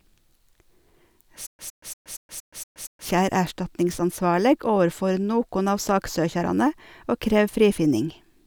ikkje er erstatningsansvarleg overfor nokon av saksøkjarane og krev frifinning.